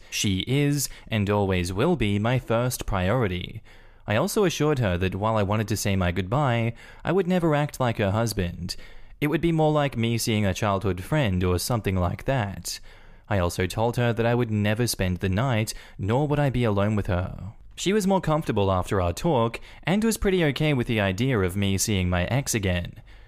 she is and always will be my first priority. I also assured her that while I wanted to say my goodbye, I would never act like her husband. It would be more like me seeing a childhood friend or something like that. I also told her that I would never spend the night, nor would I be alone with her. She was more comfortable after our talk and was pretty okay with the idea of me seeing my ex again.